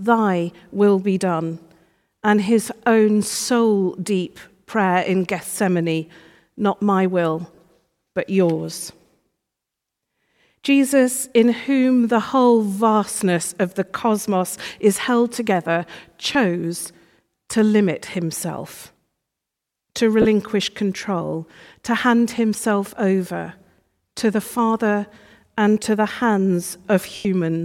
Thy will be done, and his own soul deep prayer in Gethsemane Not my will, but yours. Jesus, in whom the whole vastness of the cosmos is held together, chose to limit himself, to relinquish control, to hand himself over to the Father and to the hands of humans,